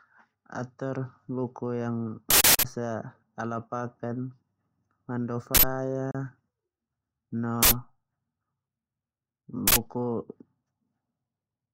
atur buku yang biasa ala paken buku